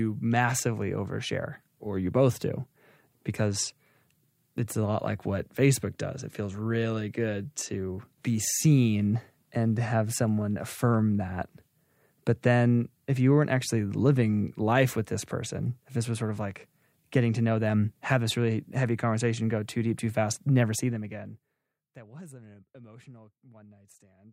massively overshare, or you both do, because it's a lot like what Facebook does. It feels really good to be seen and have someone affirm that. But then if you weren't actually living life with this person, if this was sort of like getting to know them, have this really heavy conversation, go too deep, too fast, never see them again, that was an emotional one night stand.